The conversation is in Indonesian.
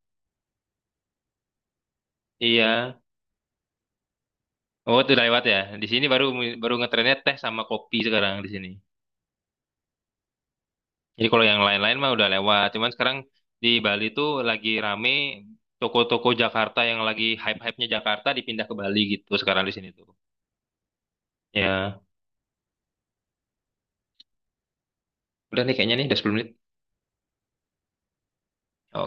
Iya. Oh, itu udah lewat ya. Di sini baru baru ngetrennya teh sama kopi sekarang di sini. Jadi kalau yang lain-lain mah udah lewat. Cuman sekarang di Bali tuh lagi rame toko-toko Jakarta yang lagi hype-hypenya Jakarta dipindah ke Bali gitu sekarang di sini tuh. Ya, udah nih kayaknya nih udah 10 menit.